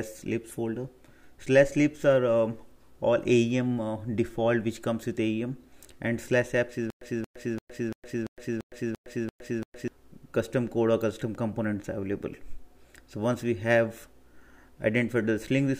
libs folder. Slash libs are um, all AEM uh, default which comes with AEM and slash apps is custom code or custom components available. So once we have identified the sling